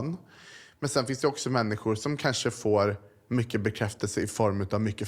Men sen finns det också människor som kanske får mycket bekräftelse i form av mycket